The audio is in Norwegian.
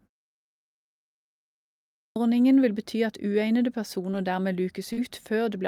Ordningen vil bety at uegnede personer dermed lukes ut før det